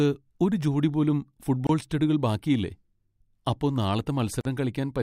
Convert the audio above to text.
ഒരു ജോടി പോലും ഫുട്ബോൾ സ്റ്റഡുകൾ ബാക്കിയില്ലെ? അപ്പോ നാളത്തെ മത്സരം കളിക്കാൻ